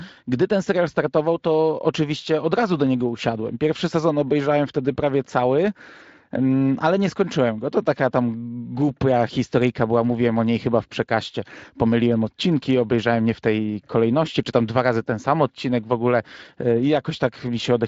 gdy ten serial startował, to oczywiście od razu do niego usiadłem. Pierwszy sezon obejrzałem wtedy prawie cały ale nie skończyłem go. To taka tam głupia historyjka była, mówiłem o niej chyba w przekaście. Pomyliłem odcinki, obejrzałem nie w tej kolejności, czy tam dwa razy ten sam odcinek w ogóle e, i jakoś tak mi się